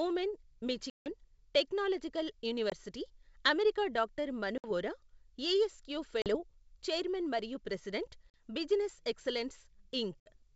Oommen, Michigan, technological university, America doctor Manu Vora, A S Q fellow, chairman మరియు president, business excellence. ఇంక్.